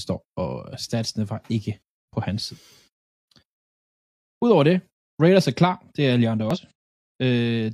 sidste år, og statsene var ikke på hans side. Udover det, Raiders er klar, det er Leander også. Øh,